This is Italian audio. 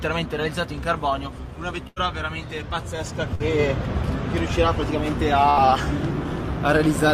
interamente realizzato in carbonio una vettura veramente pazzesca che, che riuscirà praticamente a, a, realizzare